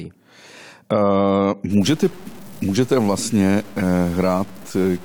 Uh, můžete, můžete vlastně uh, hrát